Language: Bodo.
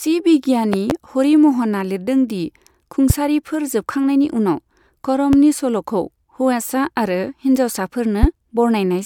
सि बिगियानि हरि म'हनआ लिरदों दि खुंसारिफोर जोबखांनायनि उनाव, करमनि सल'खौ हौवासा आरो हिन्जावसाफोरनो बरनायनाय